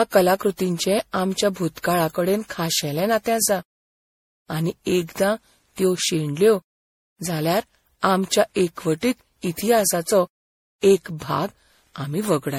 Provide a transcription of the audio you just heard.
कलाकृतींचें आमच्या भुतकाळाकडेन खाशेलें नातें आसा, आनी एकदां त्यो शेणल्यो जाल्यार आमच्या एकवटीत इतिहासाचो एक भाग आमी वगडायतले.